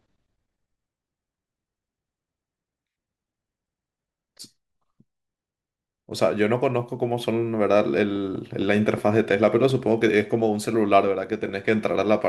O sea, yo no conozco cómo son, ¿verdad? El, la interfaz de Tesla, pero supongo que es como un celular, ¿verdad? Que tenés que entrar a la